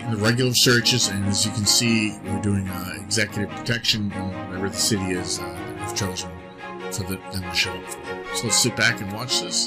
in the regular searches. And as you can see, we're doing uh, executive protection in whatever the city is uh, that we've chosen for the, them to show up for. So let's sit back and watch this.